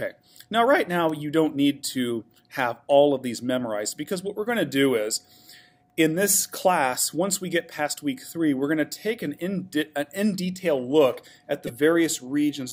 now right now you don't need to have all of these memorized because what we're going to do is in this class, once we get past week three, we're going to take an in, an in detail look at the various regions